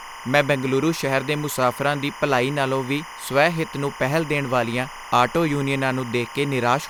ਮੈਂ ਬੇਂਗਲੁਰੂ ਸ਼ਹਿਰ ਦੇ ਮੁਸਾਫਰਾਂ ਦੀ ਭਲਾਈ ਨਾਲੋਂ ਵੀ ਸਵੈ ਹਿੱਤ ਨੂੰ ਪਹਿਲ ਦੇਣ ਵਾਲੀਆਂ ਆਟੋ ਯੂਨੀਅਨਾਂ ਨੂੰ ਦੇਖ ਕੇ ਨਿਰਾਸ਼